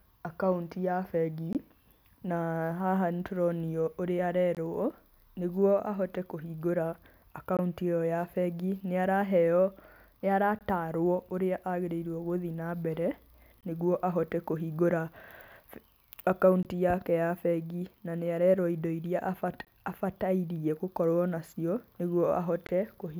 akaunti ya bengi na haha nĩ tũronio ũrĩa arerwo nĩguo ahote kũhingũra akaunti ĩyo ya bengi, nĩ araheo, nĩ aratarwo ũrĩa agĩrĩirwo gũthi na mbere nĩguo ahote kũhingũra akaunti yake ya bengi na nĩ arerwo indo iria abati, abatairie gũkorwo nacio nĩguo ahote